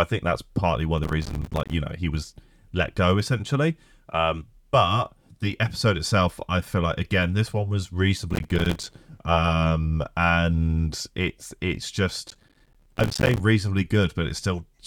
I think that's partly one of the reason, like you know, he was let go essentially. Um, but the episode itself, I feel like again, this one was reasonably good, um, and it's it's just I'm saying reasonably good, but it's still